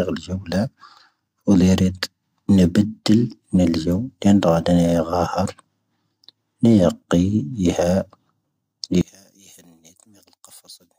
ⵣⴰⴷ ⵏ'ⵉⴷ.